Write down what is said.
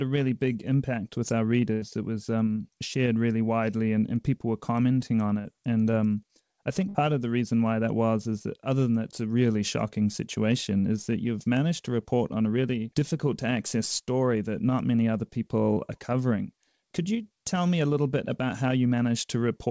a really big impact with our readers. It was um, shared really widely, and, and people were commenting on it. And um, I think part of the reason why that was is that, other than that, it's a really shocking situation, is that you've managed to report on a really difficult to access story that not many other people are covering. Could you tell me a little bit about how you managed to report